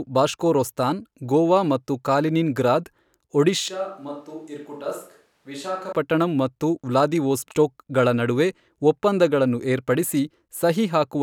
Bashkortostan, Goa ಮತ್ತು Kaliningrad, Odisha ಮತ್ತು Irkutsk, Visakhapatnam ಮತ್ತು ವ್ಲಾದಿವೋಸ್ಟೋಕ್ ಗಳ ನಡುವೆ ಒಪ್ಪಂದಗಳನ್ನು ಏರ್ಪಡಿಸಿ ಸಹಿ ಹಾಕುವ